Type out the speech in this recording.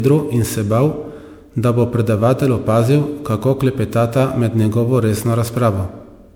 in se bal, da bo predavatelj opazil, kako klepetata med njegovo resno razpravo.